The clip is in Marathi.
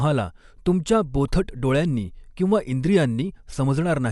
तुम्हाला तुमच्या बोथट डोळ्यांनी किंवा इंद्रियांनी समजणार